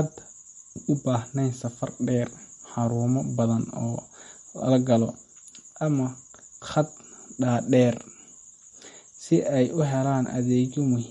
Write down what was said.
hadda u baahnayn safar dheer, xarumo badan oo la galo, ama khadad dhaadheer si ay u helaan adeegyo muhiim